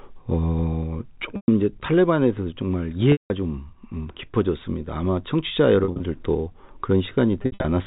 어, 조금 이제 탈레반에서 정말 이해가 좀 음, 깊어졌습니다. 아마 청취자 여러분들도 그런 시간이 되지